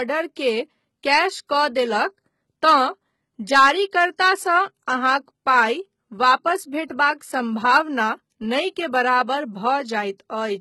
मनीआर्डरके cash कऽ देलक, तँ जारीकर्तासँ अहाँक पाइ वापस भेटबाक सम्भावना नहिके बराबर भऽ जाइत अछि।